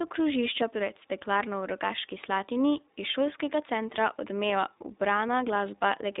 do krožišča pred steklarno v Rogaški Slatini iz Šolskega centra odmeva ubrana glasba